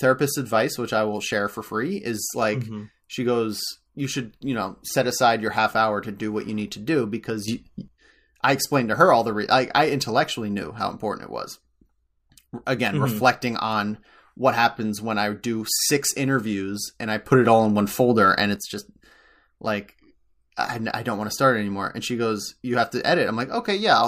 therapist advice, which I will share for free. Is like mm-hmm. she goes, you should you know set aside your half hour to do what you need to do because you, I explained to her all the re- I, I intellectually knew how important it was. Again, mm-hmm. reflecting on what happens when I do six interviews and I put it all in one folder and it's just like I, I don't want to start anymore. And she goes, you have to edit. I'm like, okay, yeah, I'll,